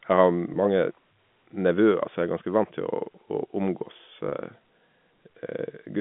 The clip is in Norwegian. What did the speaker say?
Jeg har mange nevøer, så jeg er ganske vant til å å omgås